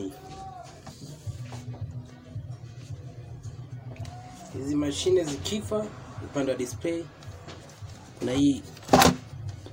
hii. Hizi mashine zikifa, upande wa display kuna hii